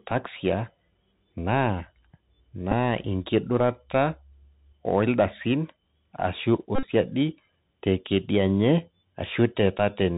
heterotaxia naa naa inkidurata oo ldasin aashu osiadi te kedianye ashu te tatene